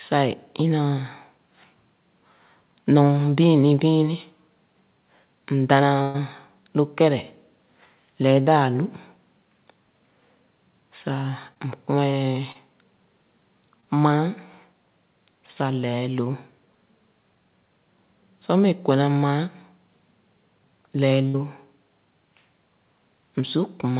sah e inaa nɔ biini biini, m’dana lō kɛrɛ lɛɛ daā-lu sah m’ku’e māā sah lɛɛ loo. Sor meh kwɛna māā lɛɛ lōō, m’su kuma